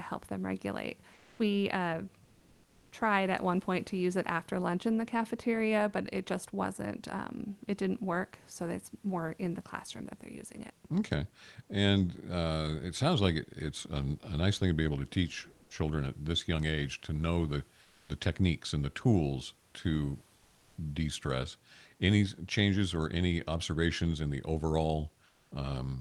help them regulate. We uh, tried at one point to use it after lunch in the cafeteria, but it just wasn't, um, it didn't work. So it's more in the classroom that they're using it. Okay. And uh, it sounds like it's a, a, nice thing to be able to teach children at this young age to know the, the techniques and the tools to de stress. Any changes or any observations in the overall um,